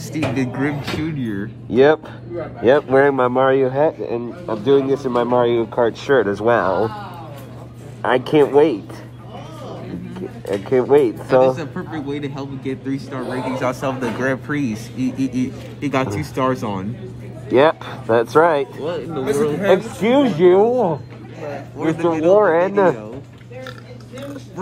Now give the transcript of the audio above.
Stephen Grim Jr. Yep, yep, wearing my Mario hat, and I'm doing this in my Mario Kart shirt as well. I can't wait. I can't wait. So this is a perfect way to help get three star ratings outside of the Grand Prix. He, he, he, he got two stars on. Yep, that's right. What in the Mr. world? Excuse you, Mr. Warren.